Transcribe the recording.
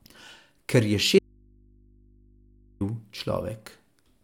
Ker je šest umoril človek.